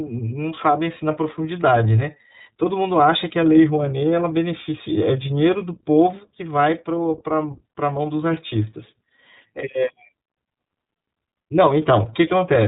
não sabem assim na profundidade, né? Todo mundo acha que a Lei Rouanet, ela beneficia, é dinheiro do povo que vai para a mão dos artistas. É, Não, então, o que que acontece?